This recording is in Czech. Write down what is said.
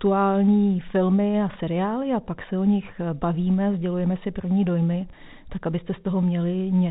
aktuální filmy a seriály a pak se o nich bavíme, sdělujeme si první dojmy, tak abyste z toho měli